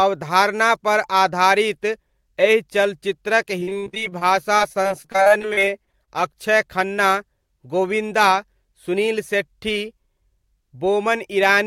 अवधारणापर आधारित, एहि चलचित्रक हिन्दी भाषा संस्करणमे अक्षय खन्ना, गोविन्दा, सुनील शेट्टी, बोमन ईरानी,